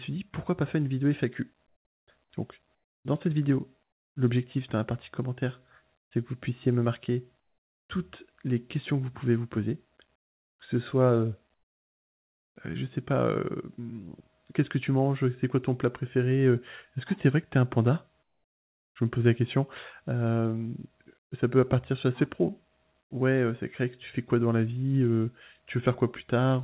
suis dit pourquoi pas faire une vidéo FAQ. Donc dans cette vidéo, l'objectif dans la partie commentaire, c'est que vous puissiez me marquer toutes les questions que vous pouvez vous poser, que ce soit... Euh, euh, je sais pas, euh, qu'est-ce que tu manges C'est quoi ton plat préféré euh, Est-ce que c'est vrai que t'es un panda Je me pose la question. ça peut partir sur l'aspect pro. Ouais, c'est que tu fais quoi dans la vie Tu veux faire quoi plus tard